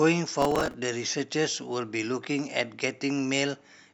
going forward the researchers will be looking at getting male